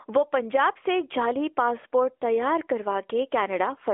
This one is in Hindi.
वो पंजाब से जाली पासपोर्ट तैयार करवा के कनाडा फरार